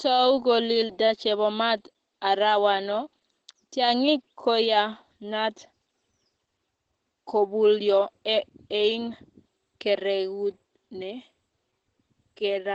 tou kolilda chebo maat arawano, tyang'ik kuyanat kobulyo ing keregut ne kerat.